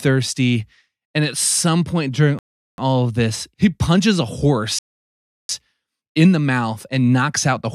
bloodthirsty. And at some point during all of this, he punches a horse in the mouth and knocks out the